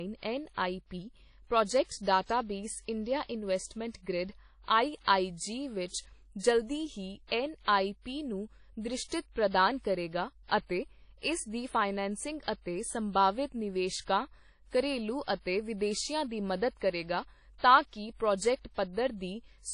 N I P project database India investment grid I I G ਵਿੱਚ ਜਲਦੀ ਹੀ ਐੱਨ ਆਈ ਪੀ ਨੂੰ ਦ੍ਰਿਸ਼ਟਤ ਪ੍ਰਦਾਨ ਕਰੇਗਾ ਅਤੇ ਇਸ ਦੀ ਫਾਇਨੈਂਸਿੰਗ ਅਤੇ ਸੰਭਾਵਿਤ ਨਿਵੇਸ਼ਕਾਂ, ਘਰੇਲੂ ਅਤੇ ਵਿਦੇਸ਼ੀਆਂ ਦੀ ਮਦਦ ਕਰੇਗਾ ਤਾਂ ਕਿ ਪ੍ਰੋਜੈਕਟ ਪੱਧਰ ਦੀ